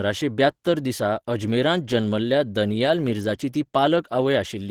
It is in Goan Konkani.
पंदराशे ब्यात्तर दिसा अजमेरांत जल्मल्ल्या दानियाल मिर्झाची ती पालक आवय आशिल्ली.